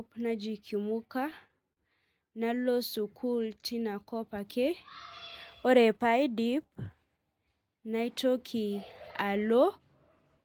naji kimuka , nalo sukuul tinakop ake , ore paaidip naitoki alo